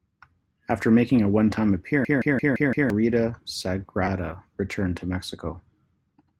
After making a onetime appearance Mascarita Sagrada returned to Mexico.